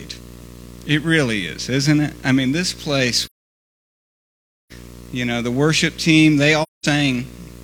It really is, isn't it? I mean, this place you know, the worship team, they all sang